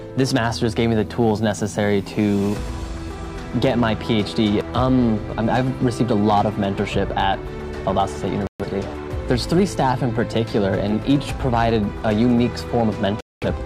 this master's gave me the tools necessary to get my PhD. Um, I have received a lot of mentorship at Valdosta State University. There's three staff in particular, and each provided a unique form of mentorship.